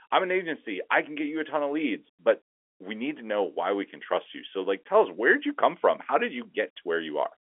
I'm an agency, I can get you a ton of leads, but we need to know why we can trust you. So, like, tell us, where did you come from? How did you get to where you are?